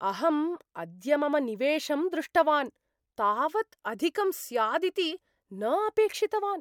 अहं अद्य मम निवेशं दृष्टवान्, तावत् अधिकं स्यादिति न अपेक्षितवान्।